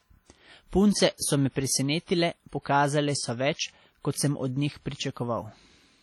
Punce so me presenetile, pokazale so več, kot sem od njih pričakoval.